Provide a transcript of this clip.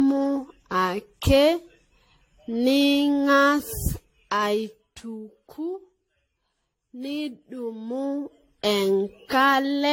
ake ningas aituku ,nidumu enkalem